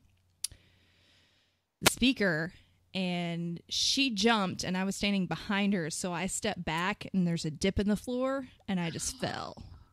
the speaker, and she jumped, and I was standing behind her. So I stepped back, and there's a dip in the floor, and I just fell.